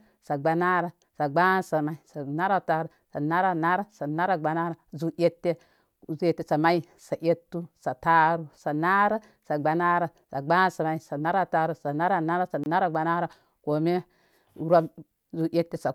sə gbənarə sə gbənsə may sə narə taru sə narə naru sa narə gbənarə zu ette, zu ette sə may sə ettu sə taru sə narə sə gbənarə sə gbənsamay sə naru taru sə naru narə sə nərə gbənarə kome zu ettu sataurn